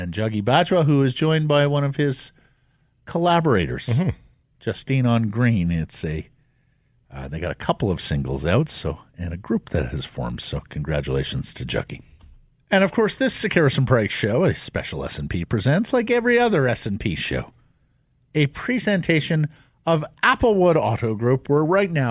then Juggy Bajwa, who is joined by one of his collaborators, mm-hmm. Justine on Green. It's a uh, they got a couple of singles out, so and a group that has formed. So, congratulations to Juggy. And of course, this Sekeres and Price show, a special S&P presents, like every other S&P show, a presentation of Applewood Auto Group. We're right now